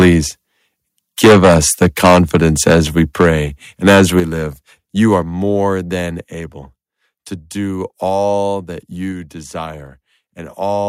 please give us the confidence as we pray and as we live. You are more than able to do all that you desire and all